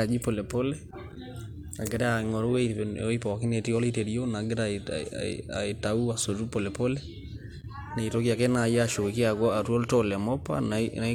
polepole, agira aing'oru ewueji pookin netii loiterio, nagira aitayu asotu polepole, naitoki ake naaji ashukoki atua oltoo le mopa, naotoki